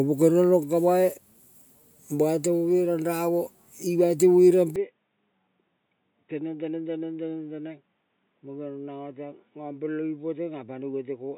Komo kere rong ka bai, bai temome ranrome ima ite verempe, teneng, teneng, teneng, teneng teneng. Mo geong rong nanga ngampelong ipo tenga panoi ote kong,